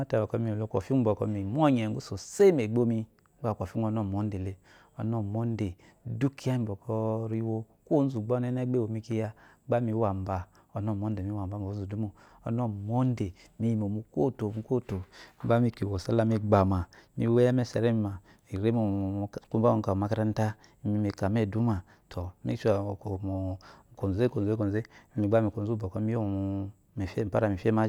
mata miyi mole kwɔfi ngu bɔkɔ mi yi mo le kwofi ngu boko mi mynye soseyi megbo mi aba aku kwfi ngu onu uwu omodre le onu uwu omode du kiya ngi le ɔnu uwu omode du kiya ngi bɔkɔ riwo kwo ozu gba ɔnene aba ewo mi kiya gba mi wo amba ɔnu wu omode mi wo amba umba ozu do mo ɔnuwu ompde, miyimo mukwoto mukwoto gba miokiwo osala mi gba ma mo wo iyi eme sheri mi ma mire mu kwo gba mi ka mo makarta mika moduma tɔ. mifya amu kwɔze kwoze aba mi ku ozuwu mi yoimo mifye maji